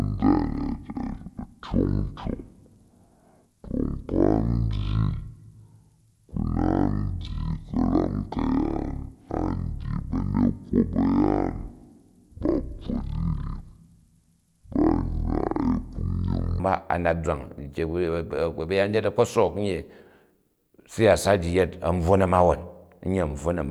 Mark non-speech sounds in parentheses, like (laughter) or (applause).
kozzan a̱yin a tyong tyong to nkpa n byyi, ku na n byyi ka̱ran ka̱yaan, an dyi banekwo ba̱yaan ba bvwot riryim ba hywa ee ku nujin ba a nat zwang (hesitation) ba̱yanyet a̱ kpo sook nye siyasa ji yet a̱nbrwo na̱ mawon nye a̱nbrwo